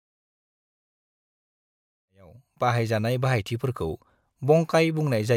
बेरेखायारिफोरजों मोनसे दिन्थिफुंनायाव बाहायजानाय बाहायथिफोरखौ बंकाई बुंनाय